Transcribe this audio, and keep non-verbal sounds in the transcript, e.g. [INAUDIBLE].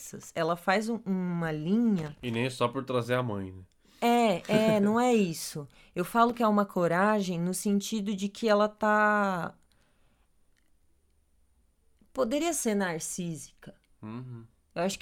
Ela faz um, uma linha. E nem só por trazer a mãe, né? É, é, [LAUGHS] não é isso. Eu falo que é uma coragem no sentido de que ela tá. Poderia ser narcísica. Uhum. Eu acho que